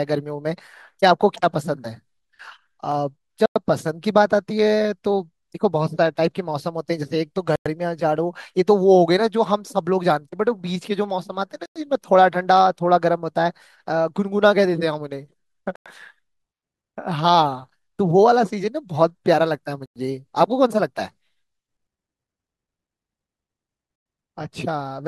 है गर्मियों में कि आपको क्या पसंद है आ, जब पसंद की बात आती है तो देखो बहुत सारे टाइप के मौसम होते हैं जैसे एक तो गर्मियां जाड़ों ये तो वो हो गए ना जो हम सब लोग जानते हैं बट वो बीच के जो मौसम आते हैं ना जिनमें थोड़ा ठंडा थोड़ा गर्म होता है आ, गुनगुना कह देते हैं हम उन्हें हाँ तो वो वाला सीजन ना बहुत प्यारा लगता है मुझे आपको कौन सा लगता है अच्छा